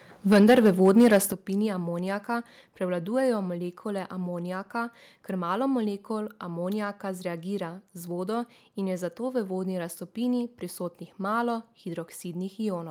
Vendar v vodni raztopini amonijaka prevladujejo molekule amonijaka, ker malo molekul amonijaka zreagira z vodo in je zato v vodni raztopini prisotnih malo hidroksidnih ionov.